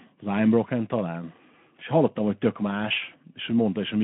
az I'm Broken talán. És hallottam, hogy tök más, és hogy mondta is a